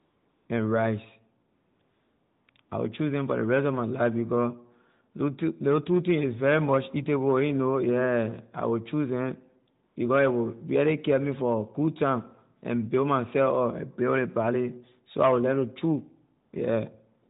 and rice I will choose them for ley rest of my life because lo tw- lo two thing is very much eatable yeah I will choose them because a will really carry me for a good time and build myself up and build ley body so I will like to chew yeah